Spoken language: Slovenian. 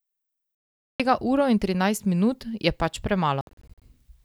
Vsega uro in trinajst minut je pač premalo.